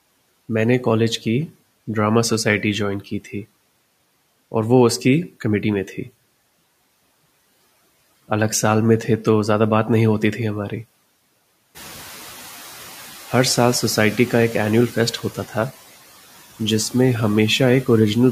मैंने कॉलेज की drama society join की थी और वो उसकी कमेटी में थी अलग साल में थे तो ज़्यादा बात नहीं होती थी हमारी हर साल सोसाइटी का एक एनुअल फेस्ट होता था जिसमें हमेशा एक ओरिजिनल